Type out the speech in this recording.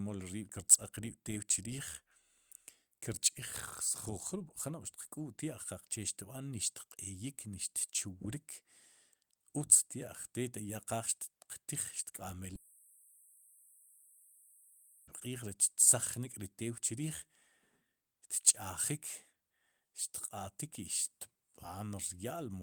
kirmol kir tz'aaq riib'tew chi'chrrij kir ch'iij jrub'jnoob'xtiqk'uu ty'aj qaqchee xtb'an ni xtq'eyik ni xtchuqnik utz tya'j te taq ya xtqaaj tiq tiij xtk'ameluul k'eeb'q'iij recha tzajnik ri teeq chrrij, tcha'jik xtqatik i xtb'aan rya'l